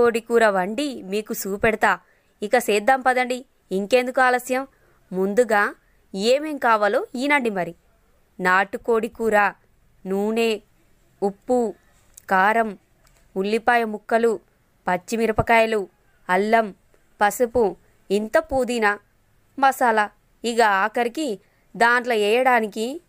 కూర వండి మీకు చూపెడతా ఇక చేద్దాం పదండి ఇంకెందుకు ఆలస్యం ముందుగా ఏమేం కావాలో ఈనండి మరి నాటుకోడి కూర నూనె ఉప్పు కారం ఉల్లిపాయ ముక్కలు పచ్చిమిరపకాయలు అల్లం పసుపు ఇంత పుదీనా మసాలా ఇక ఆఖరికి దాంట్లో వేయడానికి